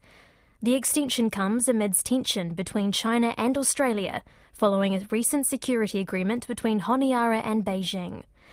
The extension comes amidst tension between China and Australia following a recent security agreement between Honiara and Beijing.